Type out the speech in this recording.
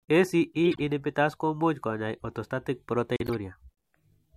ACE inhibitors komuch kony'aay orthostatic proteinuria.